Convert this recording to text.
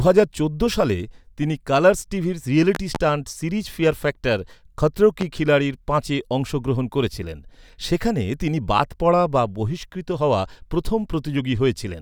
দুহাজার চোদ্দ সালে, তিনি কালারস টিভির reality stunt series fear factor, Khatron ke Khiladi পাঁচে অংশগ্রহণ করেছিলেন। সেখানে তিনি বাদ পড়া বা বহিষ্কৃত হওয়া প্রথম প্রতিযোগী হয়েছিলেন।